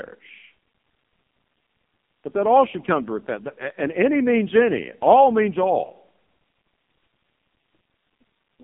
perish, but that all should come to repent. And any means any, all means all.